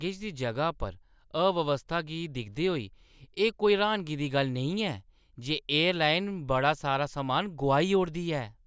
दी जगह पर अव्यवस्था गी दिखदे होई, एह् कोई र्‌हानगी दी गल्ल नेईं ऐ जे एयरलाइन बड़ा सारा समान गोआई ओड़दी ऐ।